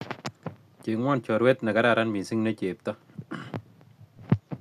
Cheng'won choruet ne kararan msiing' ne chepto